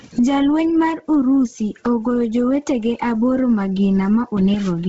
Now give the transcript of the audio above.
Lalueny mar Urusi agoyo jowetege aboro magina ma onego gi.